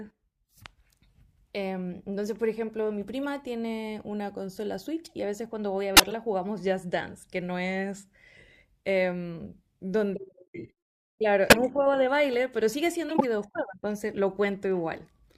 Em, entonces, por ejemplo, mi prima tiene una consola Switch y a veces cuando voy a verla jugamos Just Dance, que no es em, donde... Claro, es un juego de baile, pero sigue siendo un videojuego, entonces lo cuento igual.